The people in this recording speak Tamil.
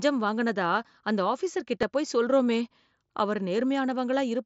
லஞ்சம் வாங்குனதா, அந்த ஆஃபீஸர் கிட்ட போய் சொல்றோமே, அவர் நேர்மையானவங்களா